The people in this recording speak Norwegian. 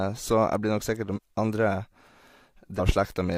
Så jeg blir nok sikkert andre av slekta mi.